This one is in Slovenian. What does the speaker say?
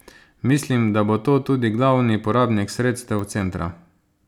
Mislim, da bo to tudi glavni porabnik sredstev centra.